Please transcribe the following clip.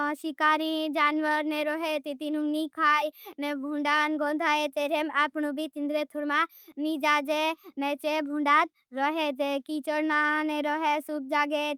शिकारी जानवर ने रोहे ती तीनुँग नी खाई। ने भूंडान गंधाये तेरें आपनों भी तिंद्रे थूल मा नीजाजे ने चे भूंडात रोहे। ते कीचड मा ने रोहे सूप्जागे।